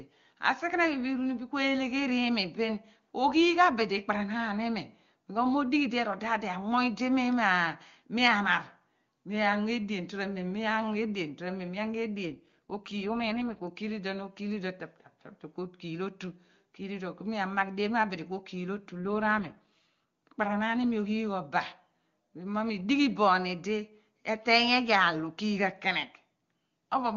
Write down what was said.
abikenegh pho iphen pho bin ku elegheri mia bin oghigh abidi iphera naan imi b/kos mo dighi daadi anmuuny di mi ma mi amaar mi ango edien toro amem mi ango edien okiil miin imi ko kiil iduen ko kiil iduen taeph taeph taeph taeph ku okiil otu kiil iduo ku mi amagh dien pha abidi ku okiil otu loor ami ikparanaar imi oghiigh oba di mo mi dighi bo ni eteeny eyaal ro kiighan kenegh obo